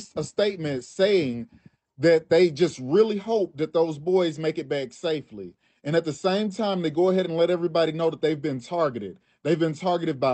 a statement saying that they just really hope that those boys make it back safely. And at the same time, they go ahead and let everybody know that they've been targeted. They've been targeted by